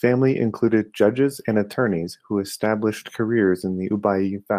family included judges and attorneys who had established careers in the Ubaye